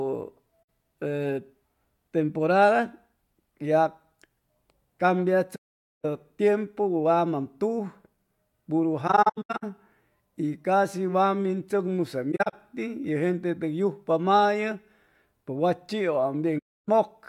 temporada ya cambiachʉcʉ tiempu yamaam tuj puru jama y casi wam min tzʉcmusam yacti ye gentetʉg yujpa mayʉ pʉj wa chiʉam bieŋ mʉk